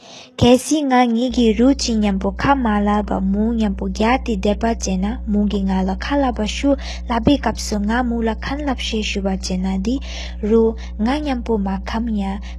མེས་ཅིག་ལྷམ་ཁ་དགུ་བཻ་ཀབ་སུ་ཧ་ཏུ་ཀམ། གོ་ཧུང་ཧོ་ཌེ་གི་ཨོ་ན། གེ་སེཡ། གེ་བོ་ཆམ་གི་ཨོ་ན་གི་མེས་དེ་ཆུ་གི། ཁུ་ལོ་ཐུ་ཏེ་གི་མན་ཁང་། ཁེག་སེ། མང་ཁང་ཐེ་དེ་ བུང་ཏེ་ཅིག་ཀ་ཁུ། མེག་ག་ཤེ་མེ་ག་ཤེ་ཏི་གི་ཁུ་ལུག་ཏེ་གི། ཕ་ཏ་ ཆུ་ཏ་ཏེ་ཨོ་ན།